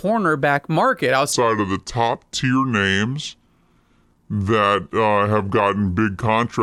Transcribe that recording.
cornerback market outside of the top tier names that uh, have gotten big contracts